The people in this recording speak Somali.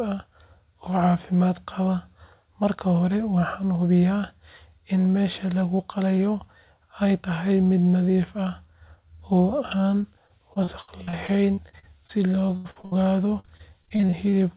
ah oo caafimaad qaba. Marka hore, waxaan hubiyaa in meesha lagu qalayo ay tahay mid nadiif ah, oo aan wasakh lahayn, si looga fogaado in hilibka